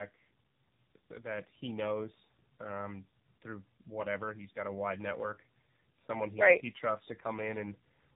that he knows um, through whatever. He's got a wide network, someone he, right. he trusts to come in and